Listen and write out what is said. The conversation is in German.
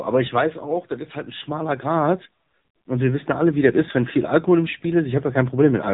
aber ich weiß auch, das ist halt ein schmaler Grad. Und wir wissen alle, wie das ist, wenn viel Alkohol im Spiel ist. Ich habe ja kein Problem mit